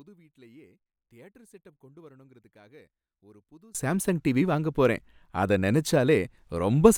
புது வீட்டுலயே theatre setup கொண்டு வரணுங்கறதுக்காக ஒரு புது சாம்சங் டீவி வாங்கப் போறேன், அத நனச்சாலே ரொம்ப